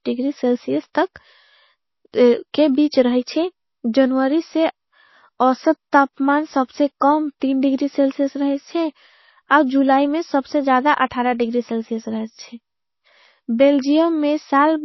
सेलसियस। तक के बीच रही छे जन्वरी से असत तापमान। सबसे कॉम डिग्री सेलसियस रही छे आव जुलाई। में सबसे जादा डिग्री सेलसियस रही छे बेल्जियम। में साल